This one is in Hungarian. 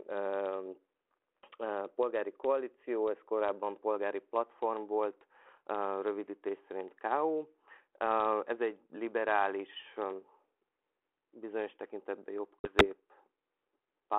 polgári koalíció, ez korábban polgári platform volt, rövidítés szerint KU. Ez egy liberális, bizonyos tekintetben jobb közép